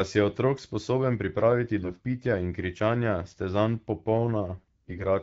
vas je otrok sposoben pripraviti do vpitja in kričanja, ste zanj popolna igrača!